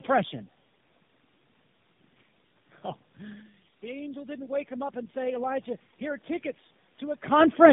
depression. Oh. The angel didn't wake him up and say, Elijah, here are tickets to a conference